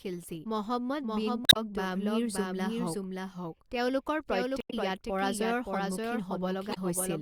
খিলজী, মহম্মদ বিন টোঘলক বা মীৰ জুমলা হওক, তেওঁলোকৰ প্ৰত্যেকেই ইয়াত পৰাজয়ৰ সন্মুখীন হ’ব লগা হৈছিল।